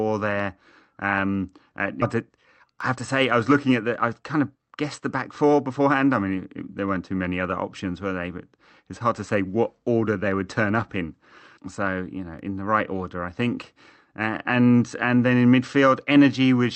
four there. Um, uh, hard to I have to say, I was looking at the, I kind of guessed the back four beforehand. I mean, there weren't too many other options, were they? But it's hard to say what order they would turn up in. So, you know, in the right order, I think. Uh, and and then in midfield, energy with